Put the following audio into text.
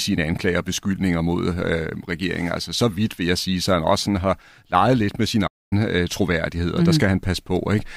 sine anklager og beskyldninger mod øh, øh, regering. Altså så vidt vil jeg sige, så han også sådan har leget lidt med sin egen øh, troværdighed, og mm. der mhm. skal han passe på. Ikke?